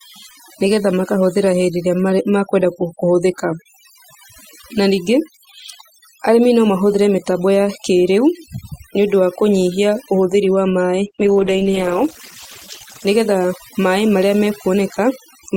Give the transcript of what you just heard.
nĩgetha makahũthĩra hĩndĩ ĩrĩa makwenda kũhũthĩka. Na ningĩ, arĩmi no mahũthĩre mĩtambo ya kĩrĩu, nĩũndũ wa kũnyihia ũhũthĩri wa maĩ mĩgũnda-inĩ yao, nĩgetha maĩ marĩa mekuoneka,